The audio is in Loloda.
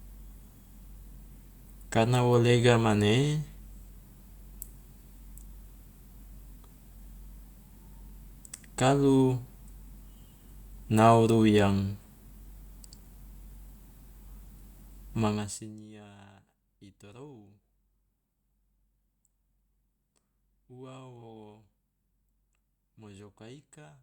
Karena wo lega mane, kalu nauru yang manga sinyia i torou ua wo mojoka ika